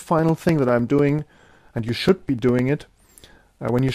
final thing that I'm doing, and you should be doing it, uh, when you